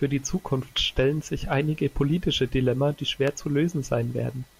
Für die Zukunft stellen sich einige politische Dilemma, die schwer zu lösen sein werden.